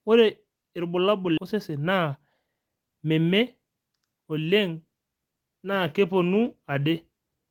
ore irbulabul osesen naa nememee oleng na keponu ade